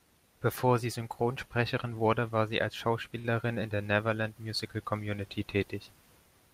Bevor sie Synchronsprecherin wurde, war sie als Schauspielerin in der "Neverland Musical Community" tätig.